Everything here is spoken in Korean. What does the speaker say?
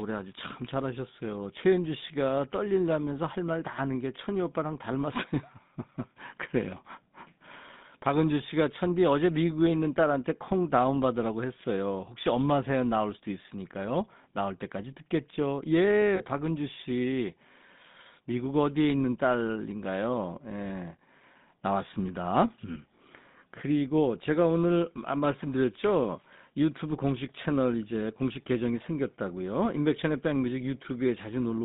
노래 아주 참 잘하셨어요. 최현주 씨가 떨린다면서 할 말 다 하는 게 천희 오빠랑 닮았어요. 그래요. 박은주 씨가 천디 어제 미국에 있는 딸한테 콩 다운받으라고 했어요. 혹시 엄마 사연 나올 수도 있으니까요. 나올 때까지 듣겠죠. 예, 박은주 씨. 미국 어디에 있는 딸인가요? 예. 나왔습니다. 음. 그리고 제가 오늘 말씀드렸죠. 유튜브 공식 채널 이제 공식 계정이 생겼다고요. 인백션의 백뮤직 유튜브에 자주 놀러